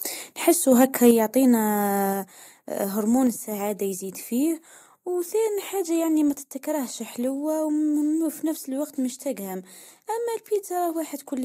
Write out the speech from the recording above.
نحسو هاكا يعطينا هرمون السعادة يزيد فيه وثان حاجه منكرهش حلوه وفي نفس الوقت مشتاجها .اما البيتزاالواحد كي